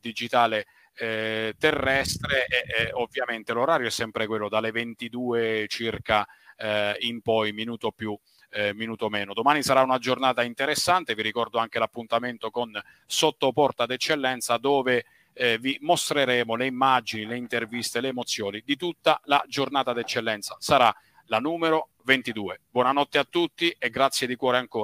digitale eh, terrestre e, e, ovviamente l'orario è sempre quello dalle 22 circa eh, in poi, minuto più, eh, minuto meno. Domani sarà una giornata interessante, vi ricordo anche l'appuntamento con Sottoporta d'Eccellenza dove eh, vi mostreremo le immagini, le interviste, le emozioni di tutta la giornata d'eccellenza. Sarà la numero 22. Buonanotte a tutti e grazie di cuore ancora